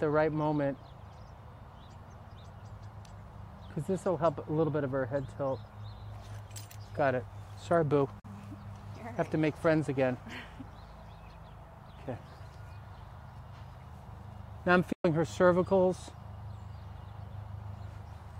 the right moment. Because this will help a little bit of her head tilt. Got it. Sorry, boo. Right. Have to make friends again. okay. Now I'm feeling her cervicals.